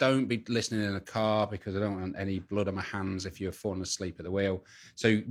Don't be listening in a car because I don't want any blood on my hands if you're falling asleep at the wheel. So